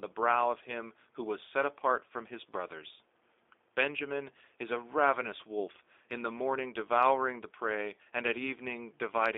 the brow of him who was set apart from his brothers. Benjamin is a ravenous wolf, in the morning devouring the prey, and at evening dividing